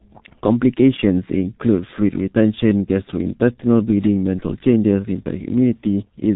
complications include fluid retention gastrointestinal bleeding mental changes impaired immunity easy